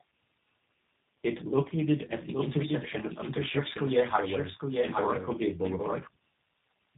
It located at the intersection of Kashirskoye Highway and Orekhovy Boulevard.